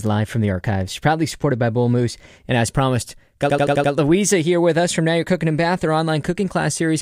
live from the archives, proudly supported by Bull Moose. And as promised, got Louisa here with us from Now You're Cooking in Bath. or online cooking class series